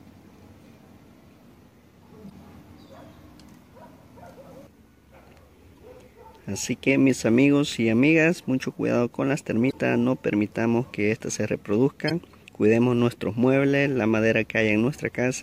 Así que mis amigos y amigas, mucho cuidado con las termitas, no permitamos que éstas se reproduzcan. Cuidemos nuestros muebles, la madera que haya en nuestra casa,